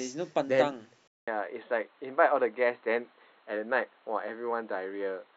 then yeah it's like invite all the guests then at the night !wah! everyone diarrhoea